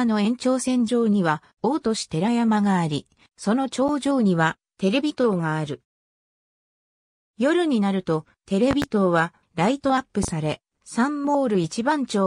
の延長線上には、大都市寺山があり、その頂上にはテレビ塔がある。夜になると、テレビ塔はライトアップされ、サンモール一番町